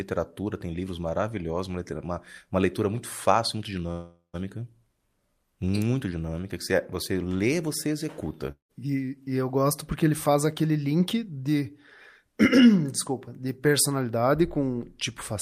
literatura, tem livros maravilhosos, uma, leitura, uma, uma leitura muito fácil, muito dinâmica. Muito dinâmica, que você, é, você lê, você executa. E, e eu gosto porque ele faz aquele link de desculpa, de personalidade com tipo